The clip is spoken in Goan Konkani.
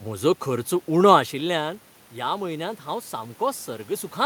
म्हजो खर्च उणो आशिल्ल्यान ह्या म्हयन्यांत हांव सामको सर्गसुखांत आसां.